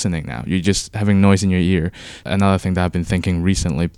listening now. You're just having noise in your ear. Another thing that I've been thinking recently,